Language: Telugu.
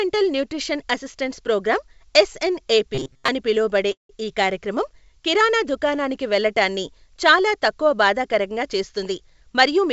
న్యూట్రిషన్ అసిస్టెన్స్ ప్రోగ్రామ్, ఎస్ఎన్ఏపీ అని పిలువబడే ఈ కార్యక్రమం కిరాణా దుకాణానికి వెళ్ళటాన్ని చాలా తక్కువ బాధాకరంగా చేస్తుంది మరియు